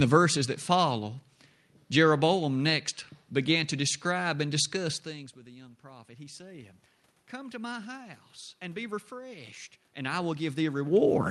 the verses that follow, Jeroboam next began to describe and discuss things with the young prophet. He said, Come to my house and be refreshed, and I will give thee a reward.